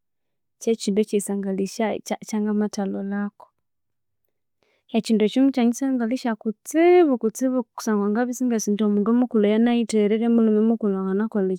kye kindu ekyerisangalhisya ekya kya nga mathalholhako ekyindu ekyo mukyanyisangalhisya kutsibu kutsibu kusangwa ngabya isingasi indi omundu mukulhu eyanayitheghererye omulhume mukulhu indi angi nakolha